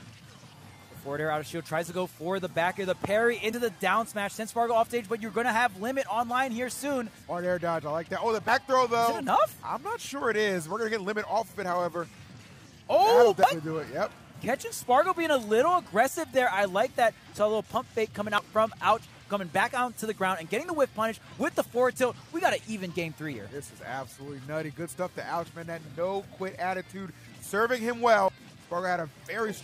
The forward air out of shield tries to go for the back of the parry into the down smash. Sends Spargo off stage, but you're going to have limit online here soon. Hard air dodge. I like that. Oh, the back throw though. Is it enough? I'm not sure it is. We're going to get limit off of it, however. Oh, what! definitely do it. Yep. Catching Spargo being a little aggressive there. I like that. Saw a little pump fake coming out from Ouch, coming back onto the ground and getting the whiff punish with the forward tilt. We got an even game three here. This is absolutely nutty. Good stuff to Ouch, man. That no quit attitude serving him well. Spargo had a very